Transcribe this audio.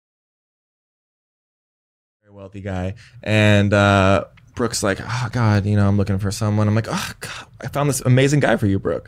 world. So I met this guy recently, very, very wealthy guy. And uh, Brooke's like, oh, God, you know, I'm looking for someone. I'm like, oh, God, I found this amazing guy for you, Brooke.